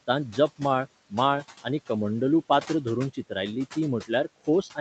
हातांत जपमाळ माळ आनी कमंडलू पात्र धरून चित्रायल्ली ती म्हटल्यार खोस